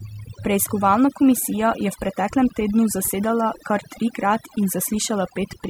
Preiskovalna komisija je v preteklem tednu zasedala kar trikrat in zaslišala pet